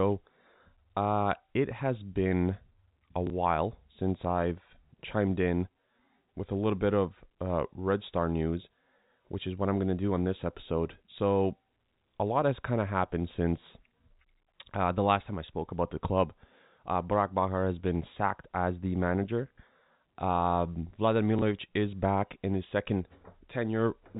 show. Uh, it has been a while since I've chimed in with a little bit of uh, Red Star news, which is what I'm going to do on this episode. So, a lot has kind of happened since uh, the last time I spoke about the club. Uh, Barak Bakhar has been sacked as the manager um, Vladan Milojevic is back in his second tenure